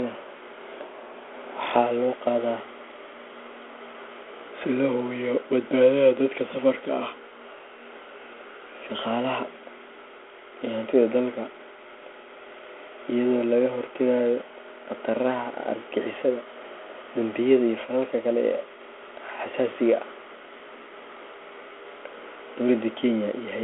waxaa loo qaadaa si loo hubiyo badbaadada dadka safarka ah, shaqaalaha, iyo hantida dalka, iyadoo laga hortagayo khataraha argagixisada, dambiyada, iyo falalka kale ee xasaasiga ah. Dowladda Kenya iyo